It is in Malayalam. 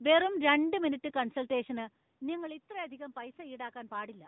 വെറും രണ്ട് മിനിറ്റ് കൺസൾട്ടേഷന് നിങ്ങൾ ഇത്രയധികം പൈസ ഈടാക്കാൻ പാടില്ല !